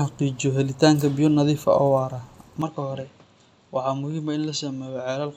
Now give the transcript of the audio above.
xaqiijiyo helitaanka biyo nadiif ah oo waara. Marka hore, waxaa muhiim ah in la sameeyo ceelal